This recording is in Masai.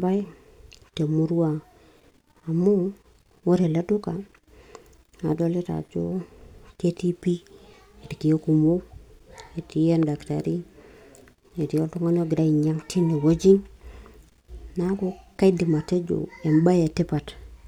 baye temurua ang, ore eleduka adolita ajo ketii endakitari netii irkiek etii oltungani ogira ainyiang tine wueji niaku kaidim atejo emaye etipat